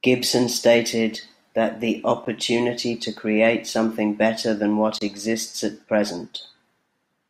Gibson stated that "the opportunity to create something better than what exists at present".